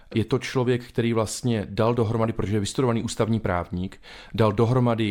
je to člověk, který vlastně dal dohromady, protože je vystudovaný ústavní právník, dal dohromady